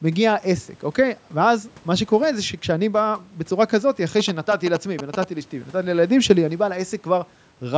מגיע העסק, אוקיי? ואז מה שקורה זה שכשאני בא בצורה כזאת, אחרי שנתתי לעצמי ונתתי לאשתי ונתתי לילדים שלי, אני בא לעסק כבר